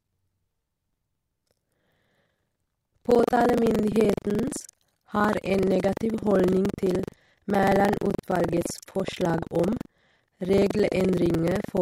Påtalemyndigheten har en negativ holdning til Mæland-utvalgets forslag om regelendringer for